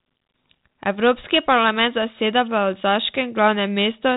Evropski parlament zaseda v alzaškem glavnem mestu